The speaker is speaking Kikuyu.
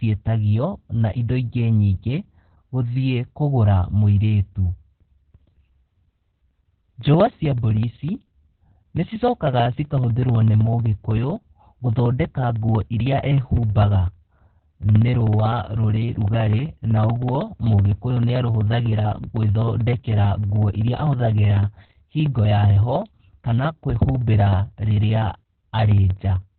ciĩtagio na indo ingĩ nyingĩ, gũthiĩ kũgũra mũirĩtu. Njũa cia mbũri ici, nĩ cicokaga cikahũthĩrwo nĩ mũgĩkũyũ gũthondeka nguo iria ehumbaga. Nĩ rũa rũrĩ rugarĩ na ũguo Mũgĩkũyũ nĩarũhũthagĩra gwĩthondekera nguo iria ahũthagĩra hingo ya heho, kana kwĩhumbĩra rĩrĩa arĩ nja.